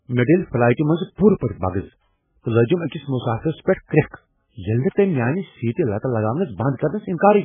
مےٚ ڈٔلۍ فلایٹہ منٛز پوٗرٕ پٲٹھۍ مغز تہٕ لٲجم أکس مسٲفرس پیٹھ کرٛیکھ ییٚلہ نہٕ تٔمۍ میانہِ سیٹہِ لتہٕ لگاونہ بند کرنس انکار